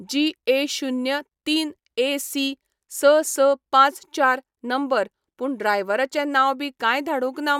जी ए शुन्य तीन ए सी स स पांच चार नंबर पूण ड्रायव्हराचें नांव बी कांय धाडूंक ना